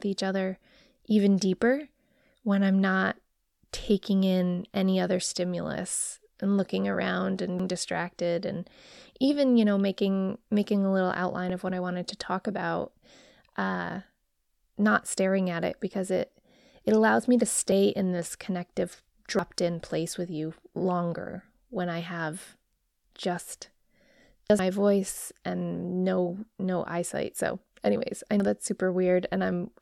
each other even deeper when I'm not taking in any other stimulus and looking around and getting distracted and even you know making making a little outline of what I wanted to talk about uh not staring at it because it it allows me to stay in this connective dropped in place with you longer when I have just my voice and no no eyesight. So anyways, I that's super weird and I'm